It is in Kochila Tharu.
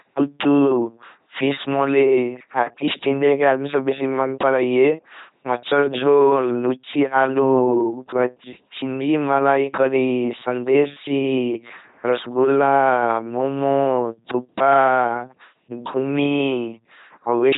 पुतु फिश मोल आ एआस्त इंडिया के आदमी सब बेसी मन पारैया । मसर झोल लूची आलू उके बाद चिंदी मलाई कड़ी संदेसी रसगुल मोमो थुप घूमी आ वेसत